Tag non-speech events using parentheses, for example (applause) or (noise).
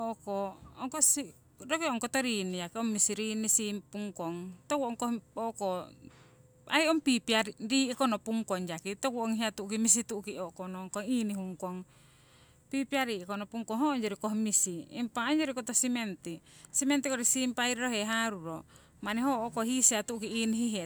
o'ko (unintelligible) roki onkoto yaki ong misi rinni siimpung kong, toku ongkoh o'ko aii ong pipia rii'ko nopung kong yaki toku ong hiya tu'ki misi tu'ki o'konong kong ingihungkong, pipia rii'ko nopung kong ho ongyori koh misi. Impa ongyori koto cementi, cementi kori siimpai rorohe haruro manni ho o'ko hisiya tu'ki ingihihetong